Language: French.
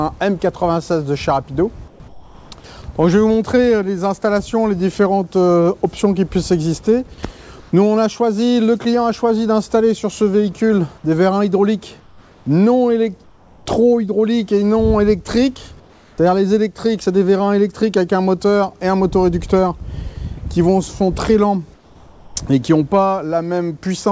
M96 de chez Rapido. Donc, je vais vous montrer les installations, les différentes options qui puissent exister. Nous, on a choisi, le client a choisi d'installer sur ce véhicule des vérins hydrauliques non électriques électro-hydraulique et non électrique. C'est-à-dire les électriques, c'est des vérins électriques avec un moteur et un motoréducteur qui vont, sont très lents et qui n'ont pas la même puissance